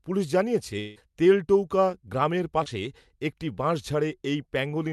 police জানিয়েছে তেলটোকা গ্রামের পাশে একটি বাঁশঝাড়ে এই প্যাঙ্গোলিনটি